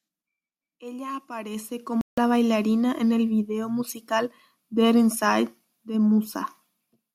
Ella aparece como la bailarina en el video musical "Dead Inside" de musa.